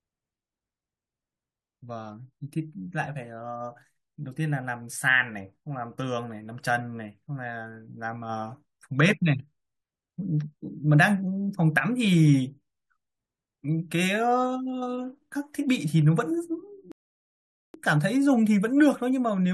Vâng, thì thiết lại phải ờ, đầu tiên là làm sàn này, không làm tường này, làm trần này, không là làm ờ, phòng bếp này. Mà đang phòng tắm thì cái ờ, các thiết bị thì nó vẫn cảm thấy dùng thì vẫn được thôi nhưng mà nếu